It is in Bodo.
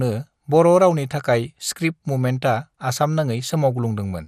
बररावनि थाखाय स्क्रिप्ट मुभमेन्टआ आसामनाङै सोमावग्लुंदोंमोन